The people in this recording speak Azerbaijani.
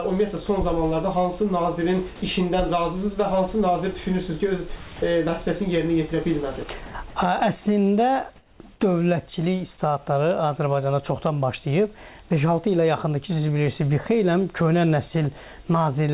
ümumiyyətlə son zamanlarda hansı nazirin işindən razısınız və hansı nazir düşünürsünüz ki, öz e, vəzifəsini yerinə yetirə bilmədi? Əslində dövlətçilik islahatları Azərbaycanda çoxdan başlayıb. 5-6 ilə yaxındır ki, siz bilirsiniz, bir xeyləm köhnə nəsil nazirləri